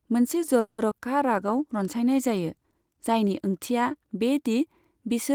मोनसे जर'खा रागआव रनसायनाय जायो, जायनि ओंथिआ बे दि बिसोर